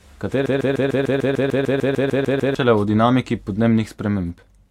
Katere odločale o dinamiki podnebnih sprememb?